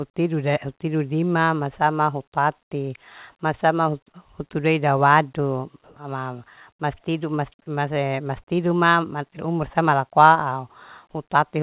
hutidu de hutidu dima masama hupati masama hutu deida wadu ama mas tidu mas tidu ma umur sama lakoa'a hutate